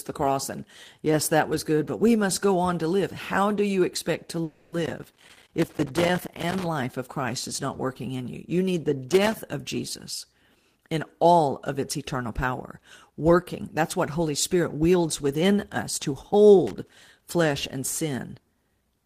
the cross and yes that was good but we must go on to live how do you expect to live if the death and life of Christ is not working in you you need the death of Jesus in all of its eternal power working that's what holy spirit wields within us to hold flesh and sin